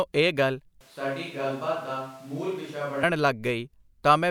ਇਹ ਗੱਲ ਸਾਡੀ ਗੱਲਬਾਤ ਦਾ ਮੂਲ-ਵਿਸ਼ਾ ਬਣਨ ਲਗ ਗਈ, ਤਾਂ ਮੈਂ